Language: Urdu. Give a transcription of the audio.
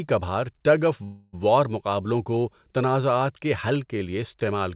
کبھار ٹگ آف وار مقابلوں کو تنازعات کے حل کے لیے استعمال